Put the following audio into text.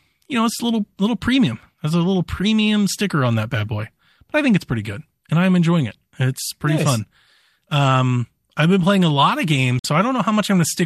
you know, it's a little little premium. There's a little premium sticker on that bad boy, but I think it's pretty good, and I'm enjoying it. It's pretty nice. fun. Um, I've been playing a lot of games, so I don't know how much I'm going to stick